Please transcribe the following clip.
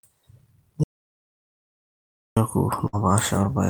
empeku naapasha oorpaek.